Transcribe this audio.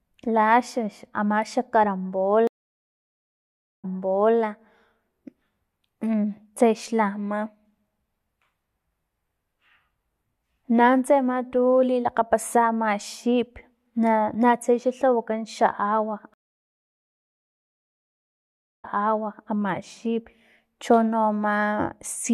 laxax ama xa carambola, tse xla ama nanuntsa ama tu lilakgapasya ama xip na natse xla lhawakan xa agua ama xip, chono ama